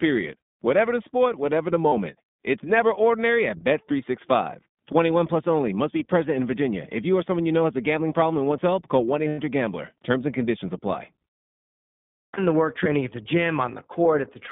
period, whatever the sport, whatever the moment, it's never ordinary at Bet365. 21 plus only must be present in Virginia. If you or someone you know has a gambling problem and wants help, call 1 800 Gambler. Terms and conditions apply. In the work training at the gym, on the court, at the